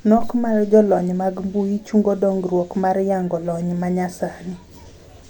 Nok mar jolony mag mbui chungo dongruok mar yango lony manyasani.